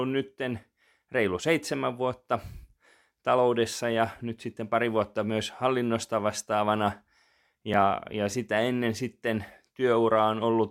nytten reilu seitsemän vuotta taloudessa ja nyt sitten pari vuotta myös hallinnosta vastaavana. Ja, ja sitä ennen sitten työura on ollut